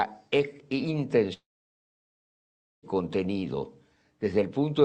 la intencionalidad, contenido. Desde el punto